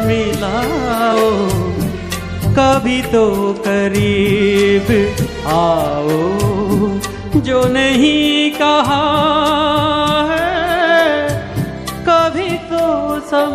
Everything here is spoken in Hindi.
मिलाओ कभी तो करीब आओ जो नहीं कहा है कभी तो